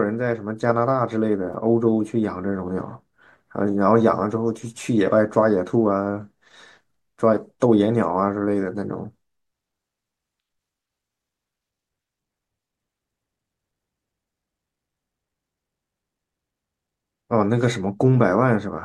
人在什么加拿大之类的欧洲去养这种鸟，啊，然后养了之后去去野外抓野兔啊，抓斗野鸟啊之类的那种。哦，那个什么公百万是吧？